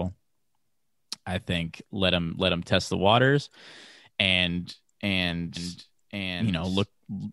I think let them let them test the waters and and you know look